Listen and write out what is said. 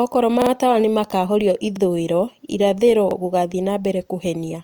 Okorwo matawa nĩmakahorio ithũĩro, irathĩro gũgathiĩ na mbere kũhenia.